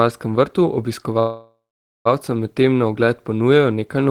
živalskem vrtu obiskovalcem medtem na ogled ponujajo nekaj